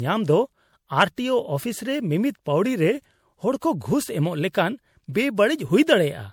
ᱧᱟᱢ ᱫᱚ R T O office ᱨᱮ ᱢᱤᱢᱤᱫ ᱯᱟᱹᱣᱲᱤ ᱨᱮ ᱦᱚᱲ ᱠᱚ ᱜᱷᱩᱥ ᱮᱢᱚᱜ ᱞᱮᱠᱟᱱ ᱵᱮᱵᱟᱹᱲᱤᱡ ᱦᱩᱭ ᱫᱟᱲᱮᱭᱟᱜᱼᱟ ᱾